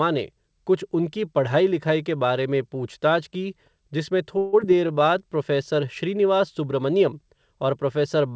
ने, कुछ उनकी पढ़ाई लिखाई के बारे में, पूछताछ की, जिसमें थोड़ी देर बाद, प्रोफ़ेसर श्रीनिवास सुब्र मनियम, और प्रोफ़ेसर